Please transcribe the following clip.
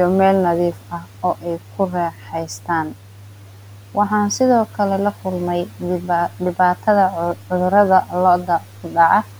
mel nadif ah ay kuraxeystan waxan sidiokale lakulmey dibatada cudurada kudaca,